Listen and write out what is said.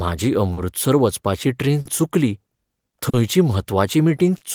म्हाजी अमृतसर वचपाची ट्रेन चुकली, थंयची म्हत्वाची मिटींग